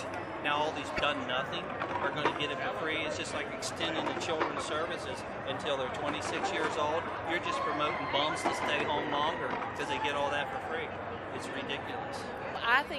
Now all these done nothing are going to get it for free. It's just like extending the children's services until they're 26 years old. You're just promoting bums to stay home longer because they get all that for free. It's ridiculous. I think